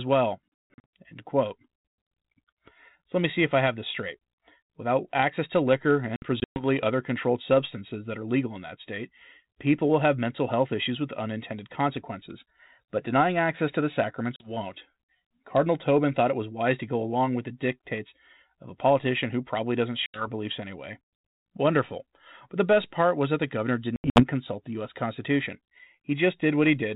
well. End quote. So let me see if I have this straight. Without access to liquor and presumably other controlled substances that are legal in that state, people will have mental health issues with unintended consequences, but denying access to the sacraments won't. Cardinal Tobin thought it was wise to go along with the dictates of a politician who probably doesn't share beliefs anyway. Wonderful. But the best part was that the governor didn't even consult the U.S. Constitution. He just did what he did